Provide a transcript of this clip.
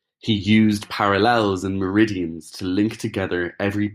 He used parallels and meridians to link together every